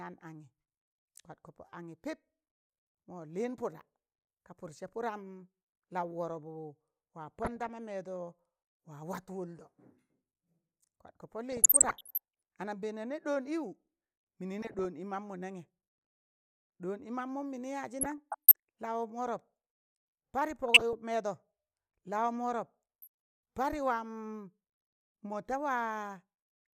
yaan angị, kwat kọ pọ angị pịp ma lịịn pụda kọ pụssẹ pụdam laụ wọrọpụ, wa pọn da ma mẹẹ dọ wa wat wụldọ kwat kọ pọ lịịz pụda, anambẹẹna nẹ ɗọọn ịwụ, mịnị nẹ ɗọọn i ̣mammụ nẹngẹ ɗọọn ị ma mụm mịnị yazị nẹnẹ nan? lawọn wọrọp parị pagọị mẹẹ dọ, lawaọn wọrọp parị wam mọta wa